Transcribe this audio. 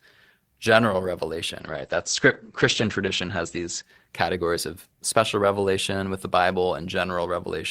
general revelation, right? That's script, Christian tradition has these categories of special revelation with the Bible and general revelation